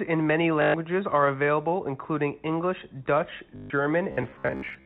in many languages are available, including English, Dutch, German, and French.